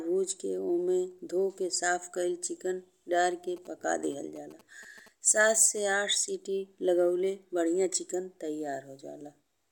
बुझ के ओमे धो के साफ कइल चिकन डार के पका दिहल जाला। सात से आठ सीटी लगावल, बढ़िया चिकन तैयार हो जाला।